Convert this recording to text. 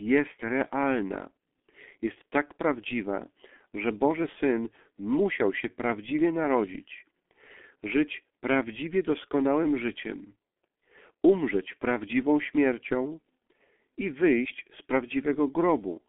jest realna. Jest tak prawdziwa, że Boży Syn musiał się prawdziwie narodzić, żyć prawdziwie doskonałym życiem, umrzeć prawdziwą śmiercią i wyjść z prawdziwego grobu,